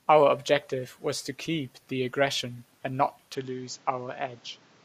Our objective was to keep the aggression and not to loose our edge.